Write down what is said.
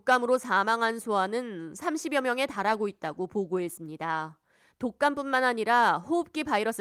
독감으로 사망한 소아는 30여 명에 달하고 있다고 보고했습니다. 독감뿐만 아니라 호흡기 바이러스